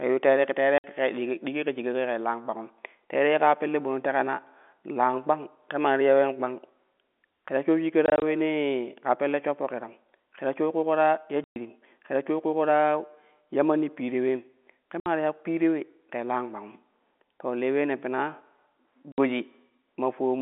ke yu teere – le teere ki-digi digi ke shiga ka ke lan kpangum teerei kaa pelle ɓo ne teka na lan kpang ke maa ti ua uleen kpang, ke ta shou shikka ta uleene kaapelle shoppo kirami, ke ta shou kuuko ta ua jirim, ke ta shou kuuko ta ya manni piire uleyim, ke maa ti ya piire ule ke lan kpangum to le ulee ne pena goji ma foluonmu